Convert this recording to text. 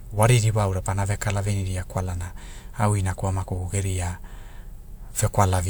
wa ririwa aura pana ve kala veniria kwalana, au inaku amaku geria, rekavalavi